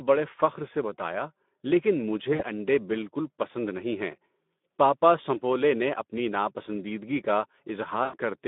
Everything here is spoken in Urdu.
بڑے فخر سے بتایا لیکن مجھے انڈے بالکل پسند نہیں ہیں، پاپا سنپولے نے اپنی ناپسندیدگی کا اظہار کرتے